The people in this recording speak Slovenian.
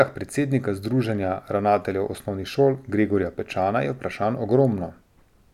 predsednika Združenja ravnateljev osnovnih šol Gregorja Pečana, je vprašanj ogromno.